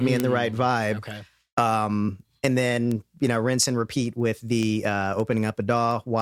mm. me in the right mm, vibe. Okay. Um, and then you know rinse and repeat with the uh, opening up a DAW,